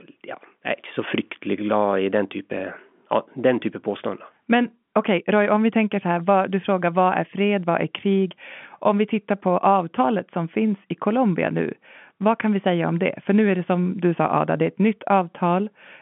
ja, jeg er ikke så fryktelig glad i den type, den type påstander. Men ok, Roy, om vi tenker så her, du frågar hva er fred, hva er krig? Om vi tittar på avtalet som finnes i Colombia nå, hva kan vi si om det? For nå er det som du sa Ada, det er et nytt avtal.